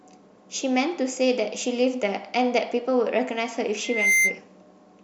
she meant to say that she lived there and that people would recognise her if she ran away